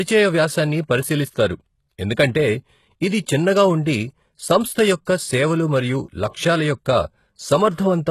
పరిచయ వ్యాసాన్ని పరిశీలిస్తారు ఎందుకంటే ఇది చిన్నగా ఉండి సంస్థ యొక్క సేవలు మరియు లక్ష్యాల యొక్క సమర్థవంతమైన